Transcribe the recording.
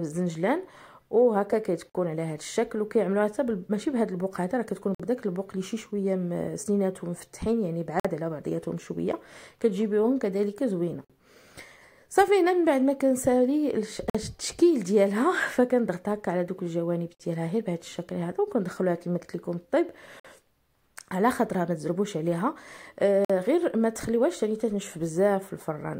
بالزنجلان وهكا كتكون على هذا الشكل وكيعملوها حتى ماشي بهذا البوق هذا راه كتكون بداك البوق اللي شي شويه سنيناتهم مفتحين يعني بعاد على بعضياتهم شويه كتجيبيهم كذلك زوينه صافي هنا من بعد ما كنسالي التشكيل ديالها فكنضغط هكا على دوك الجوانب ديالها غير بهذا الشكل هذا وكندخلوها كما قلت لكم الطيب على خاطرها ما تزربوش عليها آه غير ما تخليوهاش ثاني يعني تنشف بزاف في الفران